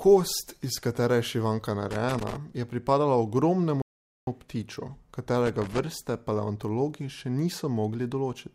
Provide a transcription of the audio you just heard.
Kost, iz katere je šivanka narejena, je pripadala ogromnemu ptiču, katerega vrste paleontologi še niso mogli določiti.